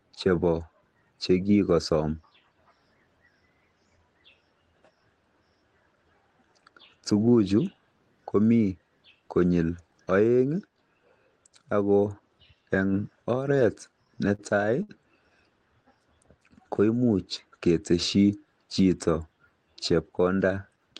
chebo che kikasom. Tukuchu komi konyil oeng, ako eng oret ne tai koimuch keteshi chito chepkonda